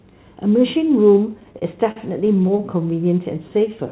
a machine room is definitely more convenient and safer